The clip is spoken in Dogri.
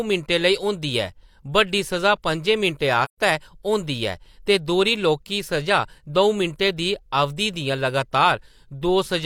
मिंटें लेई होंदी ऐ, बड्डी स'जा पं'जें मिंटें आस्तै होंदी ऐ ते दोह्‌री लौह्‌‌‌की स'जा दऊं' मिंटें दी अवधि दियां लगातार दो